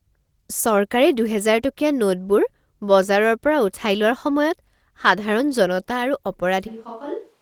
চৰকাৰে দুহেজাৰ টকীয়া নোটবোৰ বজাৰৰ পৰা উঠাই লোৱাৰ সময়ত সাধাৰণ জনতা আৰু অপৰাধীসকল